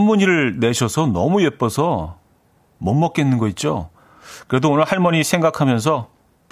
꽃무늬를 내셔서 너무 예뻐서 못 먹겠는 거 있죠. 그래도 오늘 할머니 생각하면서